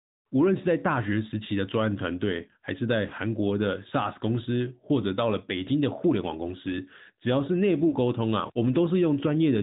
无论是在大学时期的专案团队，还是在韩国的 SaaS 公司，或者到了北京的互联网公司，只要是内部沟通啊，我们都是用专业的